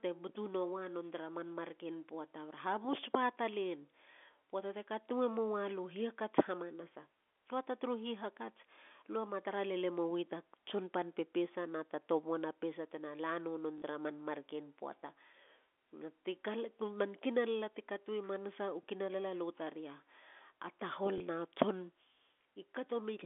te butu nowa non tra man marken poata. Habus batalen. poata te katue moalu hakats hamanasa. lue ma tara lele mowi ta tson pan pepesa na ta tobuana pepesa tena la nou non tra man marken poata. Man kinalala ti katui maanasa u kinalala li taria a tahol na tson i